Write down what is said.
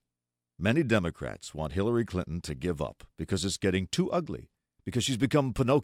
many Democrats want Hillary Clinton to give up because it's getting too ugly, because she's become Pinocchio,